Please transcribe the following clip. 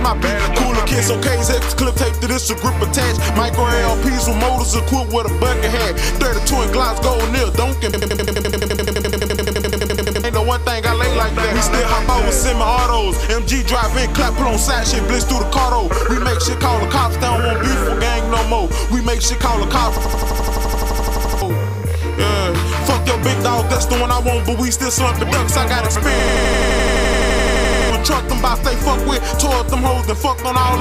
my beat. Cooler kiss, okay, X clip tape to this, a grip attached. Micro LPs with motors equipped with a bucket hat. 32 in Glasgow, nil, Duncan, ain't the one thing I lay like that. We still hop with semi-autos. MG drive in, clap, put on side shit, blitz through the car We make shit call the cops, they don't want beef for gang no more. We make shit call the cops, more. Yeah. Dog, that's the one I want, but we still slumping ducks. I got experience, moving truck. Them bops they fuck with, tore up them hoes and fucked on all of